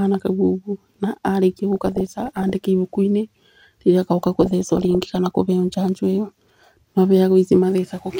kana kau ũguo na arĩki gũgatheca andĩke ibuku-inĩ rĩrĩa gagoka kũthecwo ringĩ kana kũbeo njanjo ĩyo mabeagwo ici mathecagwo